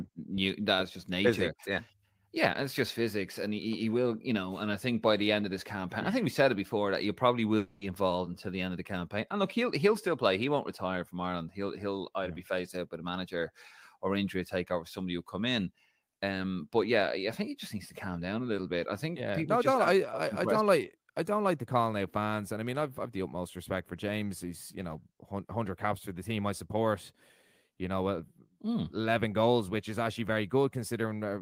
new. That is just nature. Physics, yeah. Yeah, it's just physics, and he, he will, you know. And I think by the end of this campaign, I think we said it before that you probably will involved until the end of the campaign. And look, he'll he'll still play. He won't retire from Ireland. He'll he'll either be phased out by the manager, or injury take over somebody who come in. Um, but yeah, I think he just needs to calm down a little bit. I think yeah. no, don't, I, I, I don't like. I don't like the calling out fans, and I mean, I've, I've the utmost respect for James. He's, you know, hundred caps for the team I support. You know, Mm. 11 goals, which is actually very good considering our,